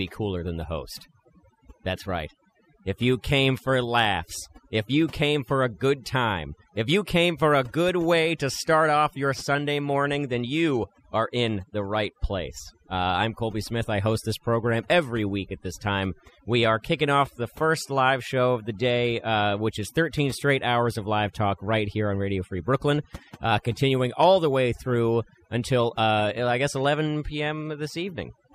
be cooler than the host. That's right. If you came for laughs, if you came for a good time, if you came for a good way to start off your Sunday morning, then you are in the right place. Uh, I'm Colby Smith. I host this program every week at this time. We are kicking off the first live show of the day, uh, which is 13 straight hours of live talk right here on Radio Free Brooklyn, uh, continuing all the way through until, uh, I guess, 11 p.m. this evening.